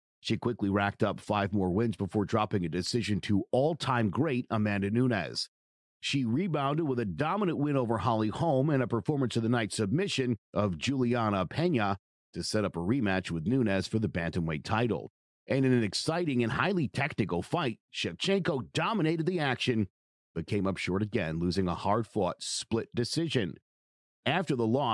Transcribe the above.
She quickly racked up five more wins before dropping a decision to all time great Amanda Nunes. She rebounded with a dominant win over Holly Holm and a performance of the night submission of Juliana Pena to set up a rematch with Nunes for the Bantamweight title. And in an exciting and highly technical fight, Shevchenko dominated the action, but came up short again, losing a hard fought split decision. After the loss,